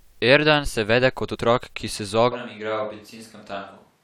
Erdan se vede kot otrok, ki se z ognjem igra ob bencinskem tanku.